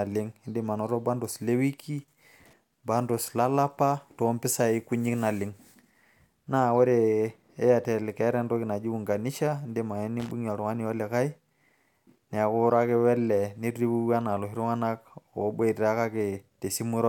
naleng'.idim anoto bundles le wiki, lolapa too mpisai kumok naleng. naa ore airtle keeta entoki naji unganisha ,neeku iro ake wele, nitiuu anaa iloshi tunganak ooboita.